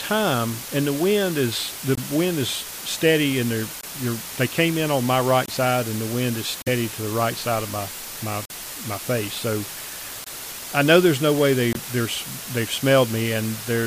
time and the wind is the wind is steady and they're you're, they came in on my right side and the wind is steady to the right side of my my my face so I know there's no way they there's they've smelled me and